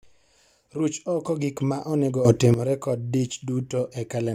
Ruch oko gik ma onego otimre kod dich duto e kalenda